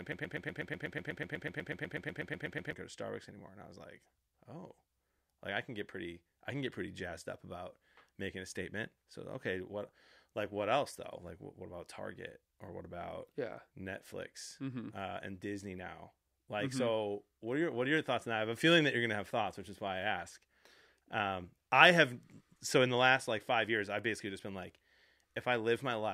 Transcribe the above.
go to Starbucks anymore." And I was like, "Oh, like I can get pretty I can get pretty jazzed up about making a statement. So okay, what like what else though? Like what, what about Target or what about yeah Netflix mm-hmm. uh, and Disney now? Like mm-hmm. so, what are your what are your thoughts now? I have a feeling that you're gonna have thoughts, which is why I ask. Um, I have so in the last like five years, I've basically just been like, if I live my